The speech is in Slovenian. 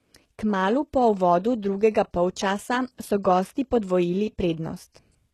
Kmalu po uvodu drugega polčasa so gosti podvojili prednost.